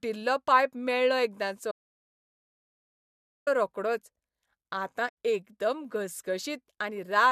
फुटिल्लो pipe मेळ्ळो एकदांचो. रोकडोच. आतां एकदम घसघशीत आनी रात